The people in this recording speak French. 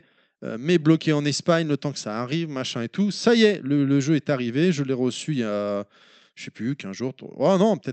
mais bloqués en Espagne le temps que ça arrive, machin et tout. Ça y est, le, jeu est arrivé. Je l'ai reçu il y a, je sais plus, 15 jours. Oh non, peut-être